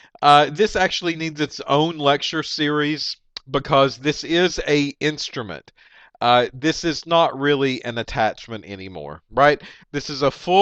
uh, this actually needs its own lecture series because this is a instrument. Uh, this is not really an attachment anymore, right? This is a